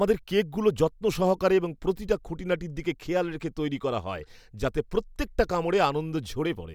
আমাদের কেকগুলো যত্ন সহকারে এবং প্রতিটা খুঁটিনাটির দিকে খেয়াল রেখে তৈরি করা হয় যাতে প্রত্যেকটা কামড়ে আনন্দ ঝরে পড়ে।